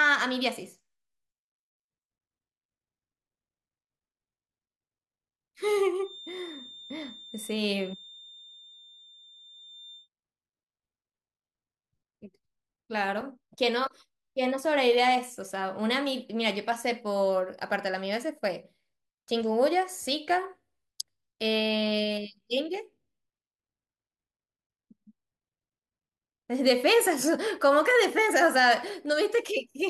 amibiasis. Sí, claro. ¿Quién no, quién no sobrevive a eso? O sea, una ami- mira, yo pasé por, aparte de la amibiasis fue chikungunya, Zika, eh, dengue Defensas, ¿cómo que defensas? O sea, ¿no viste que, que